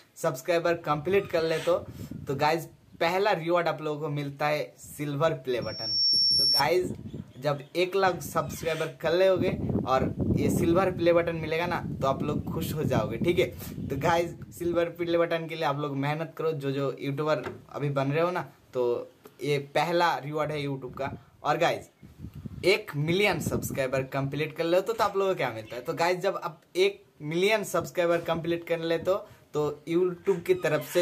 subscriber complete कर लेते हो तो गाइज पहला रिवॉर्ड आप लोगों को मिलता है सिल्वर प्ले बटन तो गाइज जब एक लाख सब्सक्राइबर कर लोगे और ये सिल्वर प्ले बटन मिलेगा ना तो आप लोग खुश हो जाओगे ठीक है तो गाइज सिल्वर प्ले बटन के लिए आप लोग मेहनत करो जो जो यूट्यूबर अभी बन रहे हो ना तो ये पहला रिवॉर्ड है यूट्यूब का और गाइज एक मिलियन सब्सक्राइबर कंप्लीट कर ले तो, तो, आप लोगों को क्या मिलता है तो गाइज जब आप एक मिलियन सब्सक्राइबर कंप्लीट कर ले तो तो यूट्यूब की तरफ से